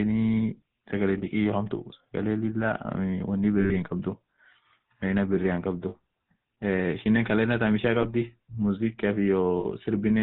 sagale dhikeyo hamtu sagale lila uni birri hinkabdhuu aina birria hinkabdhu ee ishinen calendar tham ishia khabdhii mzikiaf iyo sirbinen